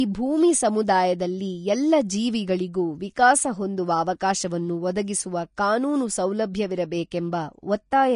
ಭೂಮಿ ಸಮುದಾಯದಲ್ಲಿ ಎಲ್ಲ ಜೀವಿಗಳಿಗೂ ವಿಕಾಸ ಹೊಂದುವ ಅವಕಾಶವನ್ನು ಒದಗಿಸುವ ಕಾನೂನು ಸೌಲಭ್ಯವಿರಬೇಕೆಂಬ ಒತ್ತಾಯವಿದೆ.